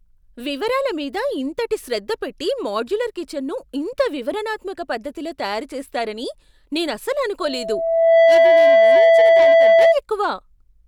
వివరాల మీద ఇంతటి శ్రద్ధ పెట్టి మాడ్యులర్ కిచెన్ను ఇంత వివరణాత్మక పద్ధతిలో తయారుచేస్తారని నేనసలు అనుకోలేదు! ఇది నేను ఊహించిన దానికంటే ఎక్కువ.